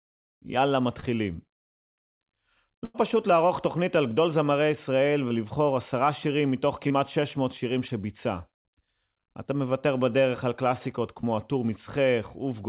יאללה, מתחילים. לא פשוט לערוך תוכנית על גדול זמרי ישראל ולבחור עשרה שירים מתוך כמעט 600 שירים שביצע. אתה מוותר בדרך על קלאסיקות כמו הטור מצחך, עוף